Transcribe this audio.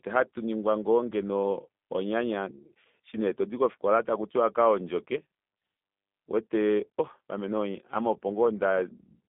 hatungwa ngoo ngeno onyanya eshi nee todi ko fikola takutiwa kaondjoke ouwete ohh vamenoonye ame opo ngoo ndadi